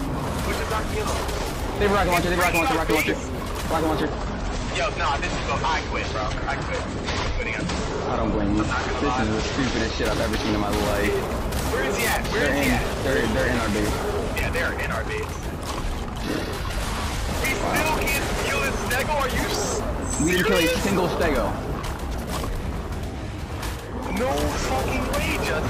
Which is not They have rocket launcher, they have rocket launcher, rocket launcher. Rocket launcher. Yo, nah, this is a- I quit, bro. I quit. I don't blame you. This is the stupidest shit I've ever seen in my life. Where is he at? Where they're is in, he at? They're, they're in our base. Yeah, they're base. We still can't kill this Stego? Are you We didn't kill a single Stego. No fucking way, Justin.